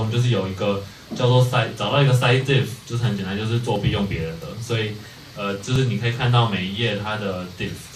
我们就是有一个叫做塞，找到一个塞 div，就是很简单，就是作弊用别人的，所以呃，就是你可以看到每一页它的 div 这